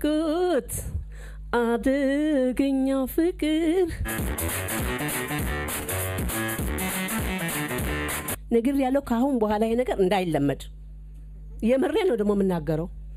አስጨነቁት አደገኛው ፍቅር ንግር ያለው ከአሁን በኋላ ይሄ ነገር እንዳይለመድ የምሬ ነው ደግሞ የምናገረው።